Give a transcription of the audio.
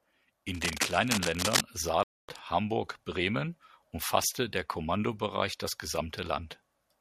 In den kleinen Ländern Saarland, Hamburg, Bremen umfasste der Kommandobereich das gesamte Land.